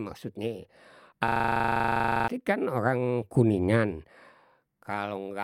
maksudnye, kite kan orang kuningan. Kalau